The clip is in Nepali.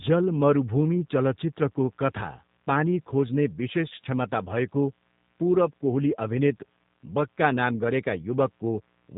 जल मरुभूमि चलचित्रको कथा पानी खोज्ने विशेष क्षमता भएको पुरब कोहली अभिनित बक्का नाम गरेका युवकको